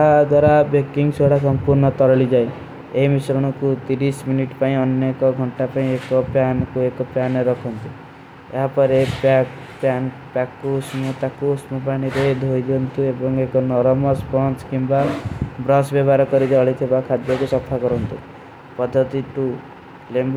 ପା